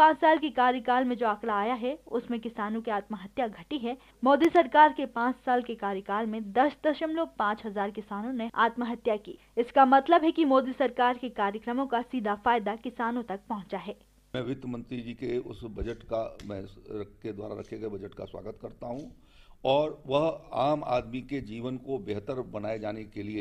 पाँच साल के कार्यकाल में जो आंकड़ा आया है उसमें किसानों की आत्महत्या घटी है मोदी सरकार के पाँच साल के कार्यकाल में दस दशमलव पाँच हजार किसानों ने आत्महत्या की इसका मतलब है कि मोदी सरकार के कार्यक्रमों का सीधा फायदा किसानों तक पहुंचा है मैं वित्त मंत्री जी के उस बजट का मैं के द्वारा रखे गए बजट का स्वागत करता हूं और वह आम आदमी के जीवन को बेहतर बनाए जाने के लिए